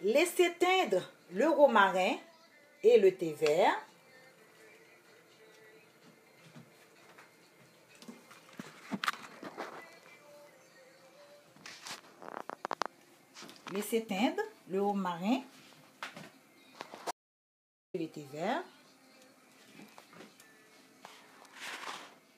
laissez éteindre le romarin et le thé vert. Laissez éteindre le romarin le thé vert.